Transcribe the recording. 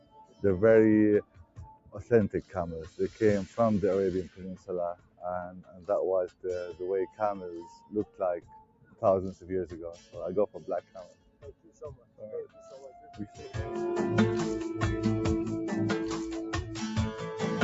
they're very authentic camels. They came from the Arabian Peninsula and, and that was the, the way camels looked like thousands of years ago. So I go for black camels. Thank you so much. Right. Thank you so much.